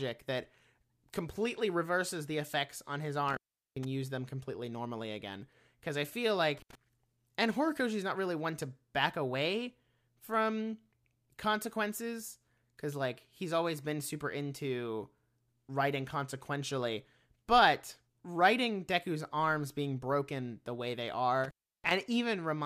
that completely reverses the effects on his arms use them completely normally again. Cause I feel like and Horikoshi's not really one to back away from consequences. Cause like he's always been super into writing consequentially. But writing Deku's arms being broken the way they are, and even